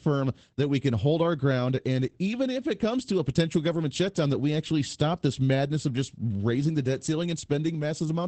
firm, that we can hold our ground, and even if it comes to a potential government shutdown, that we actually stop this madness of just raising the debt ceiling and spending massive amounts